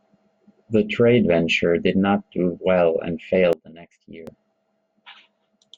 The trade venture did not do well and failed the next year.